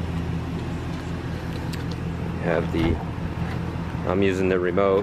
Have the, I'm using the remote.